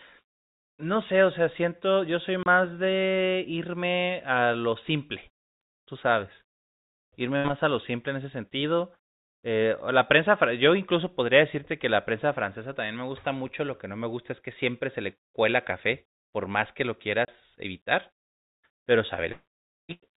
no sé, o sea, siento, yo soy más de irme a lo simple, tú sabes irme más a lo simple en ese sentido. Eh, la prensa, yo incluso podría decirte que la prensa francesa también me gusta mucho. Lo que no me gusta es que siempre se le cuela café, por más que lo quieras evitar, pero sabe.